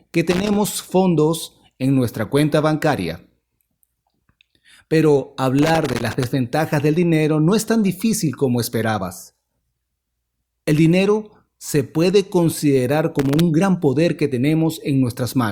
que tenemos fondos en nuestra cuenta bancaria. Pero hablar de las desventajas del dinero no es tan difícil como esperabas. El dinero se puede considerar como un gran poder que tenemos en nuestras